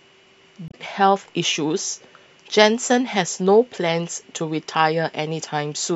health issues Jansen has no plans to retire any time